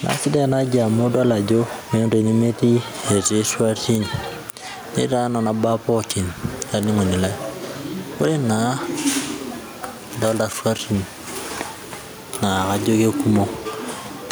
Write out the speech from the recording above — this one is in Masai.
na sidai enaaji amu meeta entoki nemetii etii ruatin netii nona baa pokin olaininingoni lai ore na adolta ruarin na kajo kekumok